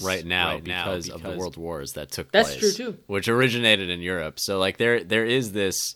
right now because of the world wars that took that's place. true too, which originated in Europe. So like there there is this